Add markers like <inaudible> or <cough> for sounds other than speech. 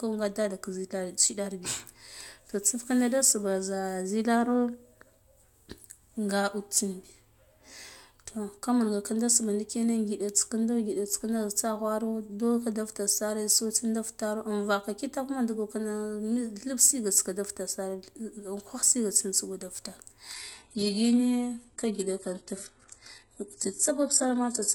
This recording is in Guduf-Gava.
ngik dada ade tsin bi toh tsif kinda da subhozo zilaro nga use tsin bi to ka manga ka kinda subha ndikene kindo ngideke za tsaghwan doka da fita sire soke dat fataro invaka kitakw ma kide <hesitation> dhilth ta siga da fita sare nde inghwah siga tsin sujo fitaser yigina ka kagiɗake indupe tsitsa birsar ma tsatsin